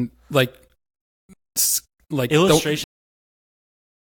like like illustration